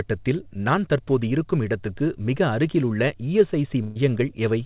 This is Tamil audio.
மாவட்டத்தில் நான் தற்போது இருக்கும் இடத்துக்கு மிக அருகிலுள்ள இஎஸ்ஐசி மையங்கள் எவை?